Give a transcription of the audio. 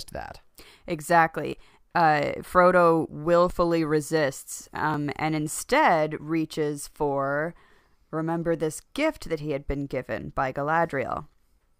that. Exactly. Uh, Frodo willfully resists um, and instead reaches for, remember, this gift that he had been given by Galadriel.